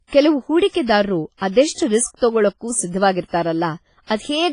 ಕೆಲ್ವು ಹೂಡಿಕೆದಾರ್ರು ಅದೆಷ್ಟ್ ರಿಸ್ಕ್ ತಗೊಳಕ್ಕೂ ಸಿದ್ಧವಾಗಿರ್ತಾರಲ ಅದ್ಹೇಗೇಂತ